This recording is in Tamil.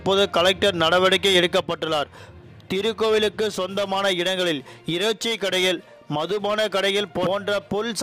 தற்போது கலெக்டர் நடவடிக்கை எடுக்கப்பட்டுள்ளார் திருக்கோவிலுக்கு சொந்தமான இடங்களில் இறைச்சி கடைகள் மதுபான கடையில் போன்ற புல்